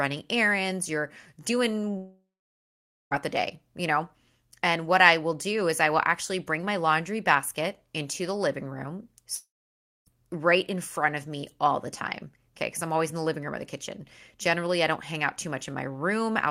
running errands, you're doing throughout the day, you know? And what I will do is I will actually bring my laundry basket into the living room. So right in front of me all the time. Okay, because I'm always in the living room or the kitchen. Generally, I don't hang out too much in my room